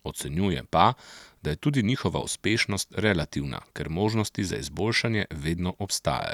Ocenjuje pa, da je tudi njihova uspešnost relativna, ker možnosti za izboljšanje vedno obstajajo.